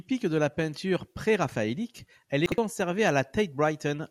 Typique de la peinture pré-raphaélite, elle est conservée à la Tate Britain,